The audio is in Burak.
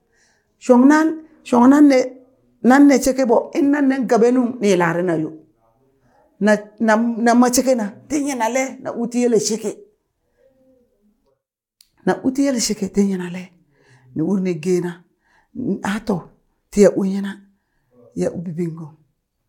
shong nan, shong nan ne nan ne sheke ɓo innan nen kaɓe nung ni lare yo, na na na ma sheke na ti nyinale na u ti yele sheke, na u ti yele sheke ti nyinale, ni uri ni gena a to tiya u nyina ya u bibiŋ gong.